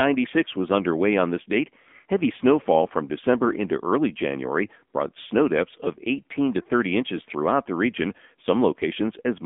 was underway on this date. Heavy snowfall from December into early January brought snow depths of 18 to 30 inches throughout the region, some locations as